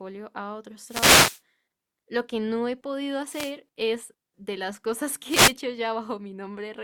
a otros trabajos lo que no he podido hacer es, de las cosas que he hecho ya bajo mi nombre